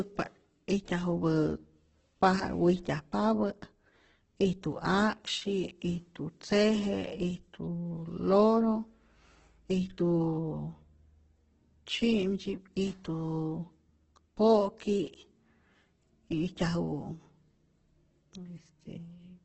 ijtyajupä pajaro wijtyajpapä, ijtu 'aksyi', ijtu tzeje', ijtu loro, ijtu tzyi'mtzyi'p, ijtu po'ki', y ijtyaju este